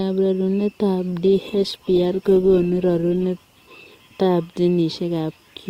reruneet ap DHPR kogonuu rerunetap ginisiek ap